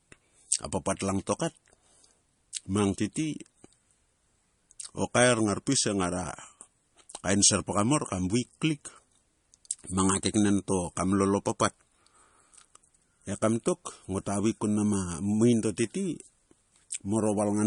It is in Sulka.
A papat lang to kat. mang tete. o kaer ngarpis he ngara kaenserpgam mor kam vaik klik mang a keknen to kam lol opapat. Ekam tok. ngo ta vaik kun mnam a maein to tete. moro valngan